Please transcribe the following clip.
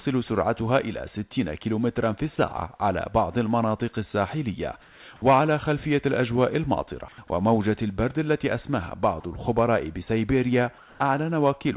سرعتها إلى 60 كم في الساعة على بعض المناطق الساحلية وعلى خلفية الأجواء الماطرة وموجة البرد التي أسماها بعض الخبراء بسيبيريا أعلن وكيل وزارة